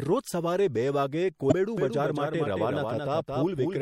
દરરોજ સવારે બે વાગ્યે કોયમ્બેડુ બજાર માટે રવાના થતા ફૂલ